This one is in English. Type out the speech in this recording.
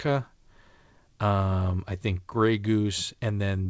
Um, I think Grey Goose, and then